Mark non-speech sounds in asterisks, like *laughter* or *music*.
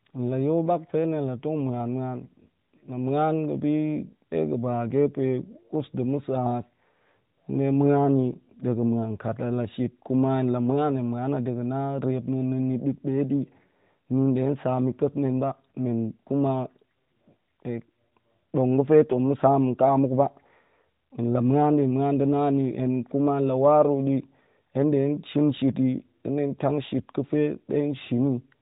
La yol bak pe na ̱la tong muan muan, ta̱ng muan ga̱ bi de ga̱ ba gape kus ɗe mu sa̱ haas, hen ɗe muan ni de ga̱ kat a la shit, kuma la muan hen mwan a ɗe ga̱n na repna̱a̱n na̱ dik ɗe di nin ɗe sam yi ka̱k men ba, men *hesitation* dong ga fe tong mu sam ka muk ba. Hen la muan di muan ɗe na ni no kma la waru di, henɗe shin shit yi, hen ɗe tang shit ta̱ ɗe shin yi,